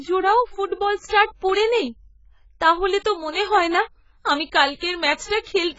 একজোড়াও football stud পড়ে নেই? তাহলে তো মনে হয় না আমি কালকের ম্যাচটা খেলতে